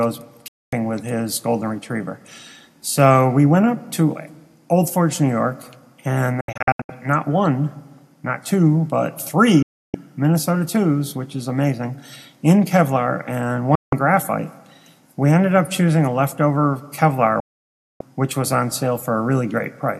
goes camping with his golden retriever. So we went up to Old Forge, New York, and they had not one, not two, but three Minnesota 2s, which is amazing, in Kevlar and one graphite. We ended up choosing a leftover Kevlar which was on sale for a really great price.